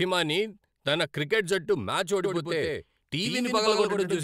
అభిమాని తన క్రికెట్ జట్టు మ్యాచ్ ఓడిపోతే టీవీని పగలగొట్టడం